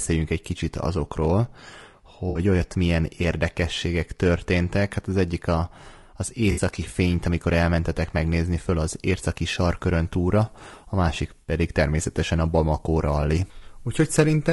beszéljünk egy kicsit azokról, hogy olyat milyen érdekességek történtek. Hát az egyik a, az északi fényt, amikor elmentetek megnézni föl az érszaki sarkörön túra, a másik pedig természetesen a Bamako rally. Úgyhogy szerintem